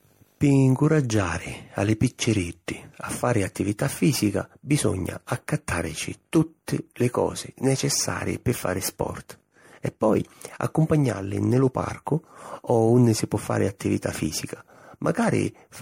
Pi ncuraggiari a li picciriddi a fari attività fìsica, bisogna accattàrici tutti li cosi necessari pi fari sport e poi accumpagnalli nni lu parcu o unni si po fari attività fìsica, macari